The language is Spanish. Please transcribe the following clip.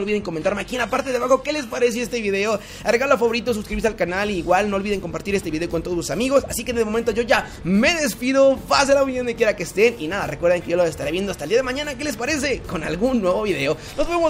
olviden comentarme aquí en la parte de abajo qué les pareció este video. Arregalo a favorito, suscribirse al canal y igual no olviden compartir este video con todos sus amigos. Así que de momento yo ya me despido. la unión donde quiera que estén. Y nada, recuerden que yo los estaré viendo hasta el día de mañana. ¿Qué les parece? Con algún nuevo video. Nos vemos